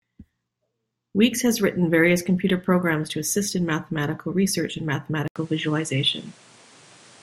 Weeks has written various computer programs to assist in mathematical research and mathematical visualization.